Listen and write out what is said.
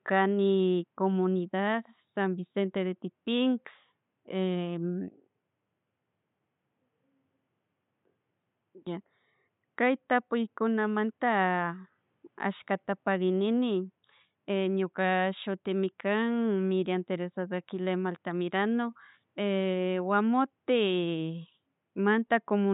kani comunidad san vicente de tipin kaytapuy kunamanta ashkata pakinini ñuka shutimi kan Mirian Teresa Daquilema Altamirano Guamotemanta